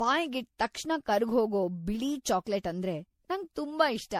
ಬಾಯ್ಗಿಟ್ ತಕ್ಷಣ ಕರ್ಗ್‌ಹೋಗೋ ಬಿಳಿ ಚಾಕ್ಲೇಟ್ ಅಂದ್ರೆ ನಂಗ್‌ ತುಂಬಾ ಇಷ್ಟ.